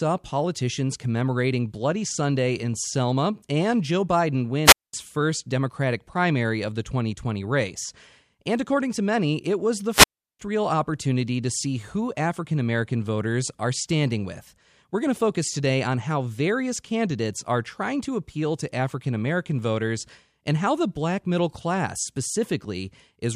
saw politicians commemorating Bloody Sunday in Selma and Joe Biden win first Democratic primary of the 2020 race. And according to many, it was the real opportunity to see who African American voters are standing with. We're going to focus today on how various candidates are trying to appeal to African American voters and how the black middle class specifically is